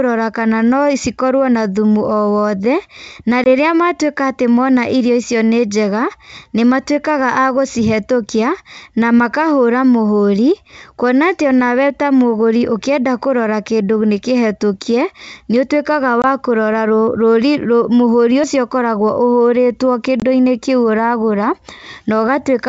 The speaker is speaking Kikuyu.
akũrora kana nocikorwe na thumu owothe na rĩrĩa matuĩka kũona atĩ irio icio nĩ njega, nĩmatuĩkaga ma gũcihĩtũkia na makahũra mũhũri, kwona atĩ onawe mũgũri ũngĩenda kũrora kĩndũ nĩkĩhĩtũkie, nĩtuĩkagaa wa kũrora rũri ,mũhũri ũcio ũkoragwo ũhũrĩtwe kĩndũinĩ kĩũ ũragũra na ũgatuĩka